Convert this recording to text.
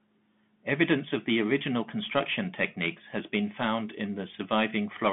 Evidence of the original construction techniques has been found in the surviving Florence